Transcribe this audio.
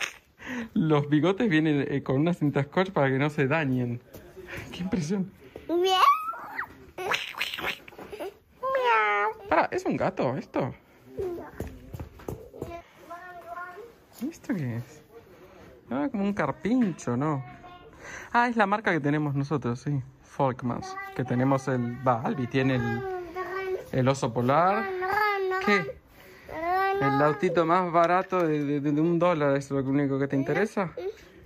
Los bigotes vienen eh, con unas cintas scotch para que no se dañen. Qué impresión. Miau. Miau. Para, ¿es un gato esto? ¿Esto qué es? Ah, como un carpincho, ¿no? Ah, es la marca que tenemos nosotros, sí. Folkmans. Que tenemos el... Va, Albi tiene el, el oso polar. ¿Qué? El autito más barato de, de, un dólar es lo único que te interesa.